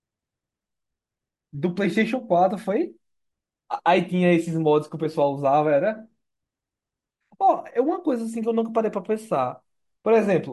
do PlayStation 4, foi? A- Aí tinha esses mods que o pessoal usava, era. Ó, é uma coisa assim que eu nunca parei pra pensar. Por exemplo,